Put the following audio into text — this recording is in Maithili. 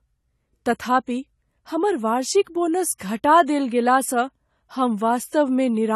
तथापि हमर वार्षिक बोनस घटा देल गेलासँ हम वास्तवमे